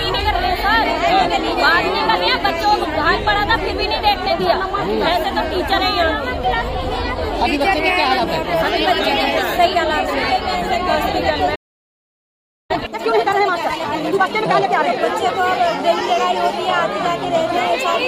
पढ़ा था फिर भी नहीं देखने दिया ऐसे तो टीचर है यहाँ अभी बच्चे के क्या हालात है सही हालात है क्यों नहीं कर रहे मास्टर तू बस्ते में क्या लेके आ रहे बच्चे को डेली लड़ाई होती है आते जाके रहते